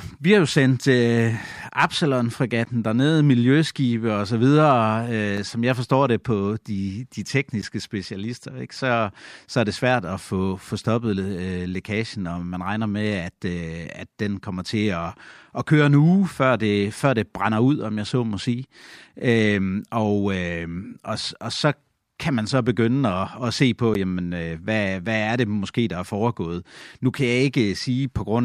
vi har jo sendt øh, Absalon-fregatten dernede, miljøskibe og så videre, øh, som jeg forstår det på de, de tekniske specialister, ikke? Så, så er det svært at få, få stoppet øh, lækagen, og man regner med, at, øh, at den kommer til at, at køre en uge, før det, før det brænder ud, om jeg så må sige. Øh, og, øh, og, og så kan man så begynde at, at se på, jamen, øh, hvad, hvad er det måske, der er foregået. Nu kan jeg ikke sige på grund